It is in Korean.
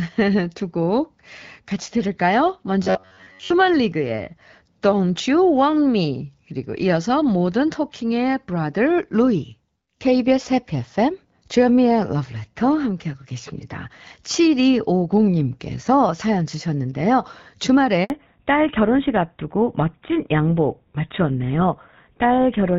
두 곡 같이 들을까요? 먼저 휴먼리그의 Don't You Want Me 그리고 이어서 모던 토킹의 Brother Louis KBS 해피 FM 주현미의 Letter 함께하고 계십니다. 7250님께서 사연 주셨는데요. 주말에 딸 결혼식 앞두고 멋진 양복 맞추었네요. 딸 결혼이